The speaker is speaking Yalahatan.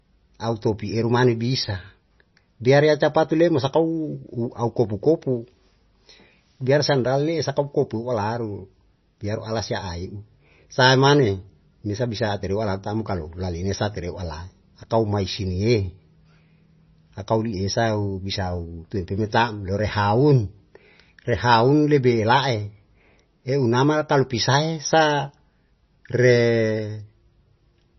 Au topi eru mane bisa biarea capatu le'e mo sakau u au kopu kopu biar sandal le'e sakau kopu olaru biar u alas ya a i u, sahae mane mesa bisa a tereu ala tamu kalu lalinesa tereu alae atau mai syiniye, akau li esae u bisau tue peme tam lore haun re haun lebe la'e he unama kalu pisae sa re